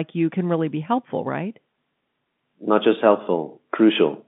like you can really be helpful, right? not just helpful, crucial,